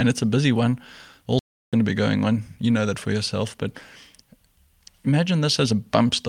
And it's a busy one. All going to be going on. You know that for yourself. But Imagine this as a bump